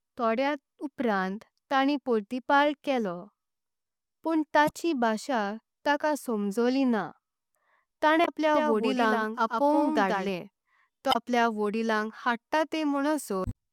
तोडे उपरांत ताणें प्रतिपाळ केलो। पण तांची भाषा तका समजली ना ताणें आपल्या वडिलांक। आपल्यास्वताच धाडलें तो आपल्या वडिलांक हाडता ते। म्हणसोर